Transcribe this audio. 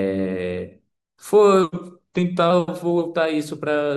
É, For tentar voltar isso para